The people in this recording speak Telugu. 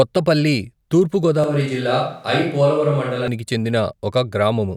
కొత్తపల్లి, తూర్పు గోదావరి జిల్లా ఐ.పోలవరం మండలానికి చెందిన ఒక గ్రామము.